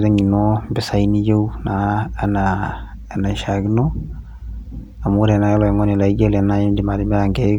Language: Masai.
enkiteng ino mpisai niyeu naa enaa enaishakino amu wore naaji oloingoni laijo ele naa idim atimira inkeek